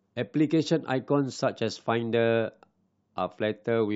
application icon such as Finder are flatter with